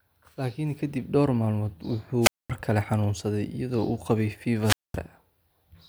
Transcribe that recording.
Laakiin kadib dhowr maalmood, wuxuu mar kale xanuunsaday iyadoo uu qabay fevers sare.